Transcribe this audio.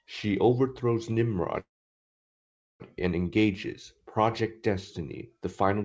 She overthrows Nimrod and engages "Project: Destiny", the final